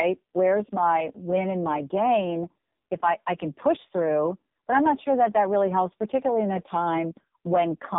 right? Where's my win and my gain if I, I can push through? But I'm not sure that that really helps, particularly in a time when